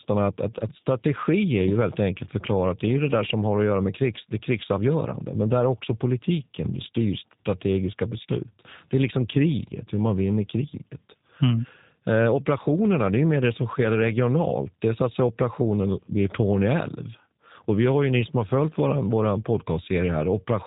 lyssnarna, att, att, att, strategi är ju väldigt enkelt förklarat. Det är ju det där som har att göra med krigs, det krigsavgörande, men där också politiken ju styr strategiska beslut. Det är liksom kriget, hur man vinner kriget. Mm. Eh, operationerna, det är ju mer det som sker regionalt. Det är så att säga operationen vid Torne älv. Och vi har ju, ni som har följt vår våran, våran podcastserie här, Operation